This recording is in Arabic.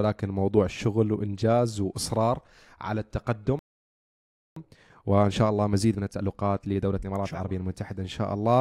ولكن موضوع شغل وإنجاز وإصرار على التقدم وإن شاء الله مزيد من التألقات لدولة الإمارات العربية المتحدة إن شاء الله